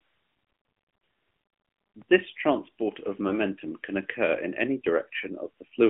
This transport of momentum can occur in any direction of the fluid